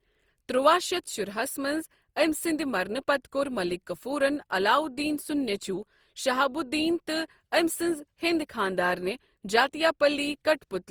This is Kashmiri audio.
ترواہ شیتھ شُراہس منٛز أمۍ سٕنٛدِ مرنہٕ پتہٕ کوٚر ملک کافورَن علاؤ الدین سُنٛد نیٚچوٗ شہاب الدین تہٕ أمہِ سٕنٛز ہیٚنٛدۍ خانداریٚنۍ جاتِیا پلی کٹھ